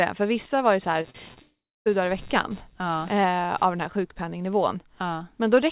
det? För vissa var ju så här, sju dagar i veckan ja. eh, av den här sjukpenningnivån. Ja. Men då